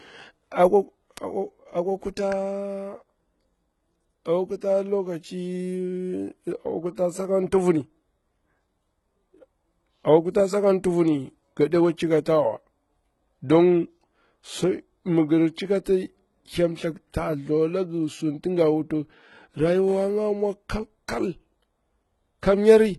akwa akwa akwa kuta lokacir saka tufu ni gaɗe kwa cikitawa don mi ngir chikati byeltha ku ta thulanga ga wuti rayuwa nga a mwa kal kal kamnyar